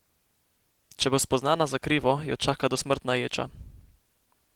Če bo spoznana za krivo, jo čaka dosmrtna ječa.